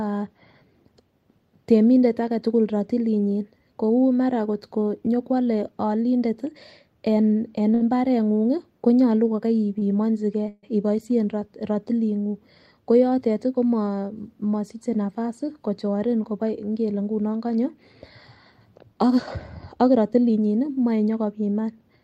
ah temindet aketukul rotilinyin kou mara kotko nyokwole olindet tii en imbarengungi konyolu ko koribimonchigee iboishen rotilingung. Ko yotet tii komosiche nafasi kochorin Kobo ngele nguno konyo ak rotilinyin nii moi nyokopiman